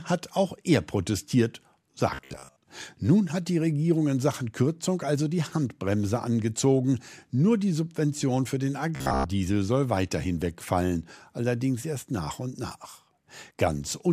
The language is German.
hat auch er protestiert, sagt er. Nun hat die Regierung in Sachen Kürzung also die Handbremse angezogen. Nur die Subvention für den Agrardiesel soll weiterhin wegfallen, allerdings erst nach und nach. Ganz